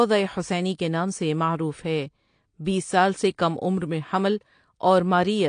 روضۂ حسینی کے نام سے معروف ہے بیس سال سے کم عمر میں حمل اور ماریت